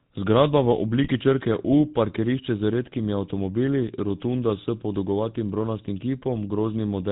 Zgradba v obliki črke U, parkirišče z redkimi avtomobili, rotunda s podolgovatim bronastim kipom, groznim